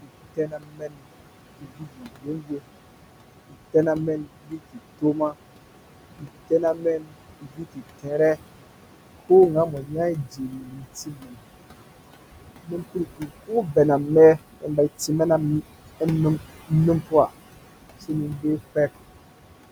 itɛnamen ivui itima itɛnamen ivui tɛrhɛ konga muanya ijee unum ri tsimum numa num kpurhu kpei ko bena mɛ men bai tsimen num num kpuwa se me be hweek